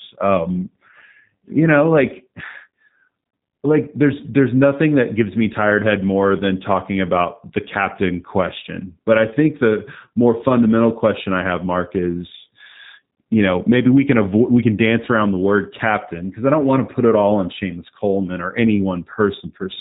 Um, you know, like like there's there's nothing that gives me tired head more than talking about the captain question. But I think the more fundamental question I have, Mark, is you know, maybe we can avoid, we can dance around the word captain because I don't want to put it all on Seamus Coleman or any one person per